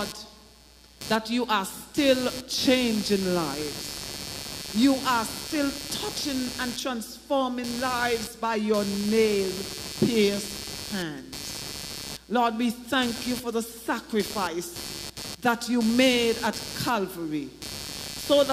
that you are still changing lives. You are still touching and transforming lives by your nail pierced hands. Lord, we thank you for the sacrifice that you made at Calvary, so